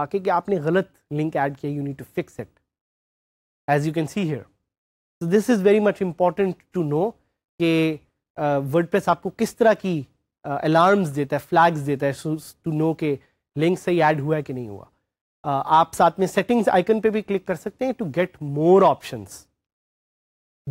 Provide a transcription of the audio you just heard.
के कि आपने गलत लिंक ऐड किया you need to fix it as you can see here so this is very much important to know कि word uh, आपको किस तरह की अलार्म्स uh, देता है फ्लैग्स देता है टू नो के लिंक सही ऐड हुआ है कि नहीं हुआ आप साथ में सेटिंग्स आइकन पे भी क्लिक कर सकते हैं टू गेट मोर ऑप्शंस